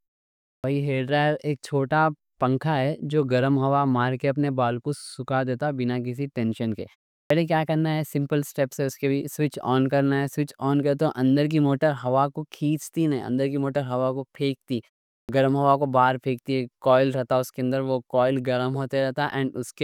ہیئر ڈرائر ایک چھوٹا پنکھا ہے جو گرم ہوا مار کے اپنے بال کو سُکھا دیتا، بِنا کسی ٹینشن کے پہلے کیا کرنا ہے، سمپل سٹیپس ہے: اس کے بھی سوئچ آن کرنا ہے سوئچ آن کر تو اندر کی موٹر ہوا کو کھینچتی نہیں، اندر کی موٹر ہوا کو پھینکتی گرم ہوا کو باہر پھینکتی؛ کوئل رہتا اس کے اندر، وہ کوئل گرم ہوتا رہتا اور اس